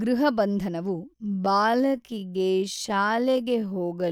ಗೃಹಬಂಧನವು ಬಾಲಕಿಗೆ ಶಾಲೆಗೆ ಹೋಗಲು